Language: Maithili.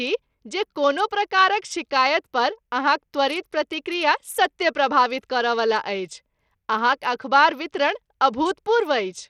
छी जे कोनो प्रकारक शिकायत पर अहाँक त्वरित प्रतिक्रिया सत्ते प्रभावित कर वाला अछि। अहाँक अखबार वितरण अभूतपूर्व अछि ।